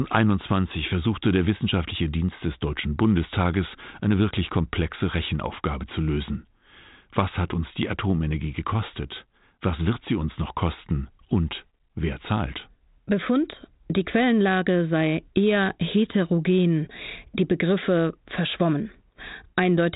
2021 versuchte der Wissenschaftliche Dienst des Deutschen Bundestages eine wirklich komplexe Rechenaufgabe zu lösen. Was hat uns die Atomenergie gekostet? Was wird sie uns noch kosten? Und wer zahlt? Befund die Quellenlage sei eher heterogen, die Begriffe verschwommen. Eindeutige